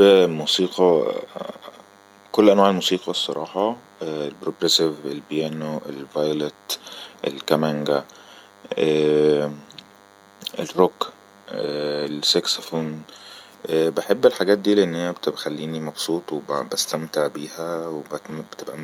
موسيقى كل انواع الموسيقى الصراحة البروكريسيف, البيانو, الويلت, الكمانجا أععع الروك, السكسفون بحب الحاجات دي لانها بتبخليني مبسوط وبستمتع بيها وبتبقى